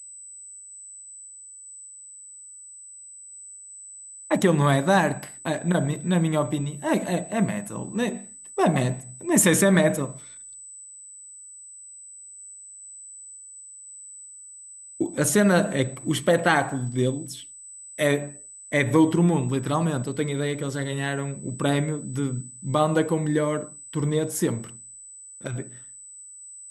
Aquilo não é dark, ah, na, mi- na minha opinião. É, é, é metal. Nem, é metal. Nem sei se é metal. O- A cena é que o espetáculo deles é, é de outro mundo, literalmente. Eu tenho a ideia que eles já ganharam o prémio de banda com o melhor turnê de sempre. A de-